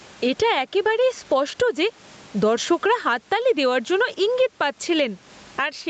এটা একেবারেই স্পষ্ট যে দর্শকরা হাততালি দেওয়ার জন্য ইঙ্গিত পাচ্ছিলেন আর